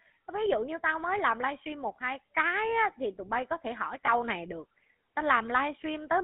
ví dụ như tao mới làm livestream một hai cái á, thì tụi bay có thể hỏi câu này được tao làm livestream tới